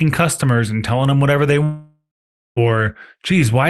customers and telling them whatever they Or, geez, why